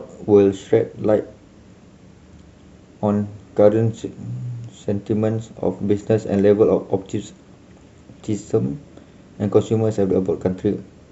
will shed light on current sentiments of business and level of and consumers have about the country